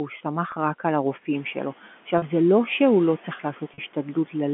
סמך רק על הרופאים שלו. עכשיו, זה לא שהוא לא צריך לעשות השתדלות